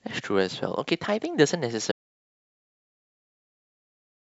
that's true as well okay tighten doesn't necessarily